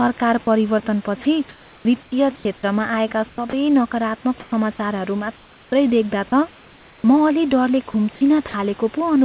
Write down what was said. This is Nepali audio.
सरकार परिवर्तनपछि वित्तीय क्षेत्रमा आएका सबै नकारात्मक समाचारहरू मात्रै देख्दा त म अलि डरले खुम्चिन थालेको पो